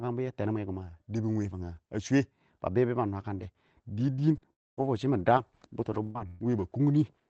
bɔ yɛ tɛn mɛ kɪ? kʊn ma dɛ bɪn wɛ, a shwɛ ba bɛɛ ba nwakan dɔ wɛ, dɪ dɪɪn fʊfʊ shɪmɪ daam bʊtɔ dɪ bwan ɪng wɛ ba kʊng dɪ?